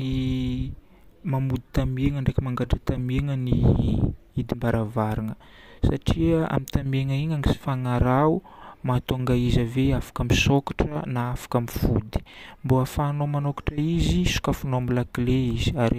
indesigna mamody tamiana ndraiky mangatra tamiana ny hidim-baravarana. Satria amin'ny tamiana igny misy fanarao matônga izy ave afaka misokatra na afaka mifody. Mbô hahafahanao manokatra izy, sokafanao amin'ny lakile izy. Ary